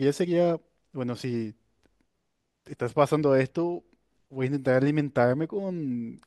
sería, bueno, si estás pasando esto, voy a intentar alimentarme con,